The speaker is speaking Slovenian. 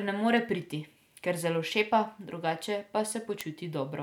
ne more priti, ker zelo šepa, drugače pa se počuti dobro.